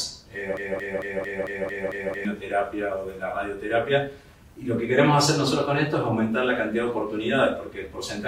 eh, quimioterapia o de la radioterapia y lo que queremos hacer nosotros con esto es aumentar la cantidad de oportunidades, porque el porcentaje